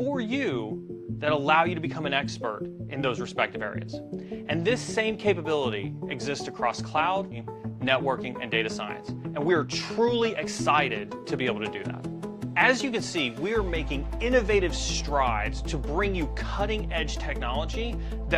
for you that allow you to become an expert in those respective areas. And this same capability exists across cloud, networking, and data science. And we are truly excited to be able to do that. As you can see, we are making innovative strides to bring you cutting edge technology